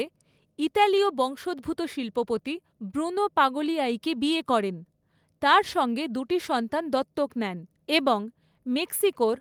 ইতালীয় বংশোদ্ভূত শিল্পপতি ব্রুনো পাগলিয়াইকে বিয়ে করেন, তার সঙ্গে দুটি সন্তান দত্তক নেন এবং মেক্সিকোর